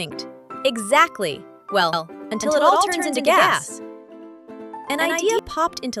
winked. Exactly. Well, until it all turns into gas. An idea popped into